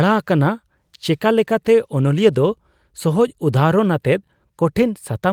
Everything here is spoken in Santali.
ᱟᱠᱟᱱᱟ ᱪᱮᱠᱟ ᱞᱮᱠᱟᱛᱮ ᱚᱱᱚᱞᱤᱭᱟᱹ ᱫᱚ ᱥᱚᱦᱚᱡ ᱩᱫᱟᱦᱚᱨᱚᱱ ᱟᱛᱮᱫ ᱠᱚᱴᱷᱤᱱ ᱥᱟᱛᱟᱢ